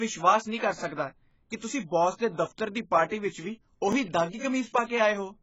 ਵਿਸ਼ਵਾਸ ਨਹੀਂ ਕਰ ਸਕਦਾ ਕਿ ਤੁਸੀਂ ਬੌਸ ਦੇ ਦਫ਼ਤਰ ਦੀ ਪਾਰਟੀ ਵਿੱਚ ਵੀ ਉਹੀ ਦਾਗ਼ੀ ਕਮੀਜ਼ ਪਾ ਕੇ ਆਏ ਹੋ।